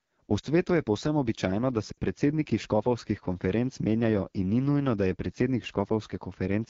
V svetu je povsem običajno, da se predsedniki škofovskih konferenc menjajo in ni nujno, da je predsednik škofovske konference